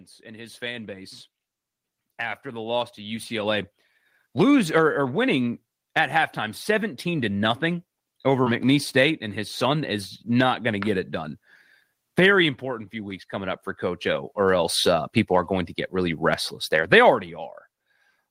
in his fan base after the loss to UCLA, lose or, or winning at halftime 17 to nothing over McNeese State and his son is not going to get it done. Very important few weeks coming up for Coach O, or else uh, people are going to get really restless there. They already are.